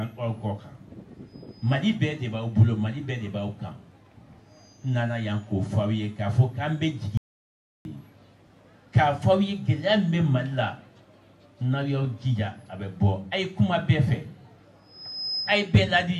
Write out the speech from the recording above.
aw kɔ kan mali bɛɛ de b'aw bolo mali bɛɛ de b'aw kan n nana yan k'o fɔ aw ye k'a fɔ k'an bɛ jigiya ye k'a fɔ aw ye gɛlɛya min bɛ mali la n'aw y'aw jija a bɛ bɔ a ye kuma bɛɛ fɛ a ye bɛɛ ladi